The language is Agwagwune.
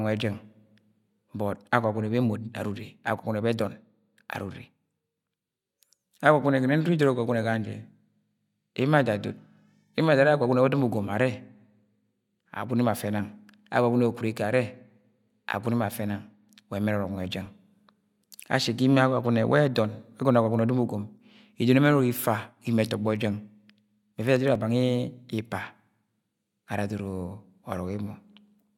nwẹ jẹng but agwagune be emot arure, agwagube bẹ ẹdọn arure, agwagune ẹgọnẹ nọrọ idoro agwagune gang jẹ emo aje adod emo ara adoro arẹ agwagune ubẹ ọdim ugọm arẹ agwagune emo afe nang agwagune bẹ ukurike arẹ agwagune emo afẹ nang wa ẹmẹn ọrọk nwẹ jẹng, ashi ga imie agwagune wẹ ẹdọn wẹ ẹgọnọ agwagune ọdim ugom ito ni ẹmẹn orok ifa ga imi etọgbọ jẹng ẹfẹ ẹda dejere wa bang ipa ara adoro ọrọk emo.